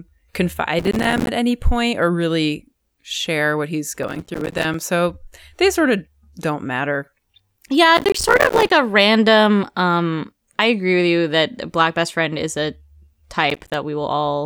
confide in them at any point or really share what he's going through with them. So they sort of don't matter. Yeah, there's sort of like a random um I agree with you that Black Best Friend is a type that we will all